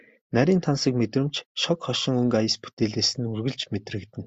Нарийн тансаг мэдрэмж, шог хошин өнгө аяс бүтээлээс нь үргэлж мэдрэгдэнэ.